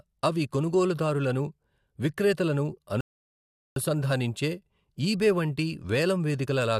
అవి కొనుగోలుదారులను, విక్రేతలను అనుసంధానించే ఈబే వంటి వేలం వేదికల